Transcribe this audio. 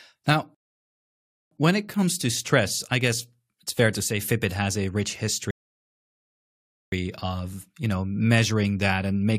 Now, when it comes to stress, I guess it's fair to say Fitbit has a rich history of, you know, measuring that and